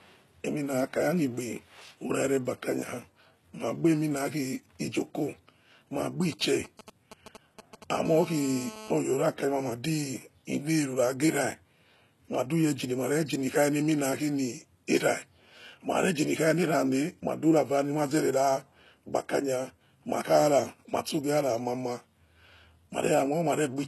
emina akanya nigbe orariregba kanya magbe minakhi ijoko magbi chair amokhi oyaorakanya ma madi inail u naghera maduye eginini mare egini khaenera makharegini khanerane maduravare ana zagbakani masogia ramama anzor maregbo